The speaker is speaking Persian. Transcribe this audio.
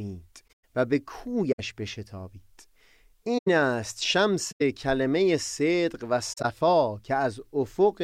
و به کویش بشتابید این است شمس کلمه صدق و صفا که از افق